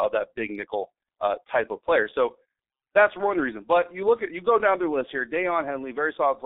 of that big nickel uh, type of player. So that's one reason. But you look at you go down through the list here. Daiyan Henley, very solid